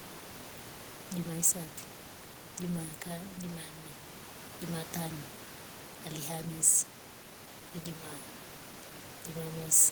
Jumaisatu. jumaa ya kaa jumanne. jumatano. alhamisi. ijuma jumamosi.